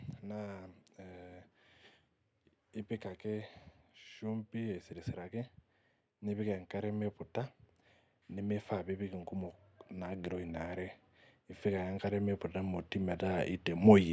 na ipik ake shumbi aitobiraki nimifaa pipik nkumok